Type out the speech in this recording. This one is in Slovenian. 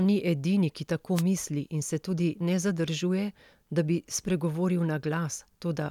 ni edini, ki tako misli in se tudi ne zadržuje, da bi spregovoril na glas, toda